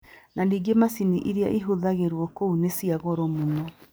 Na ningĩ macini iria ihũthagĩrwo kuo nĩ cia goro mũno.